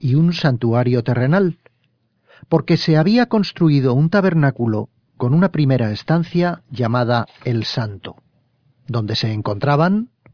y un santuario terrenal porque se había construido un tabernáculo con una primera estancia llamada El Santo, donde se encontraban